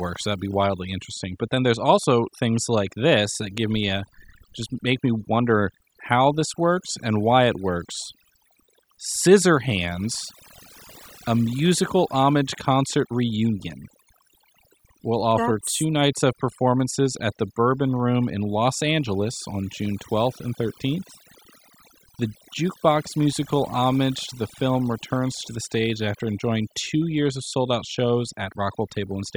works that'd be wildly interesting but then there's also things like this that give me a just make me wonder how this works and why it works Scissorhands a musical homage concert reunion will offer That's... two nights of performances at the Bourbon Room in Los Angeles on June 12th and 13th. The jukebox musical homage to the film returns to the stage after enjoying two years of sold out shows at Rockwell Table and